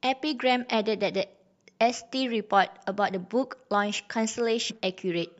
epigram added that the S T report about the book launch cancellation inaccurate